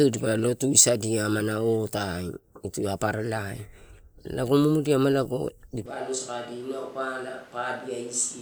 dipole tusadia amana otai, aparalai. Lago mumudia, ma lago, dipa alo sakadia inau, padia